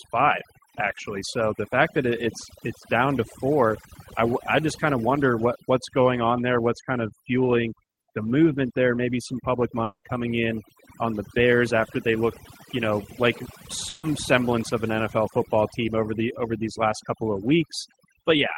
five actually. So the fact that it's it's down to four I, I just kind of wonder what what's going on there, what's kind of fueling the movement there. Maybe some public money coming in on the Bears after they look, you know, like some semblance of an NFL football team over the over these last couple of weeks. But yeah,